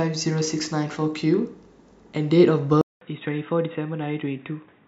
five Zero six nine four Q and Date of birth IS twenty four December nineteen twenty two